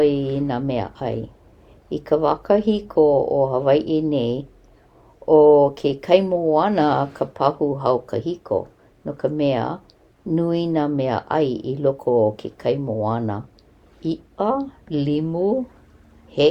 ai i nā mea 'ai. I ka wā kahiko o Hawai'i nei, 'o ke kai moana ka pahu hau kahiko no ka mea nui nā mea 'ai i loko o ke kai moana-i'a, limu